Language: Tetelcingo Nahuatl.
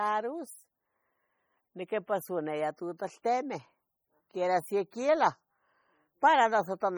arroz, niquinposunia tutultimeh siquiera se kiloh para noso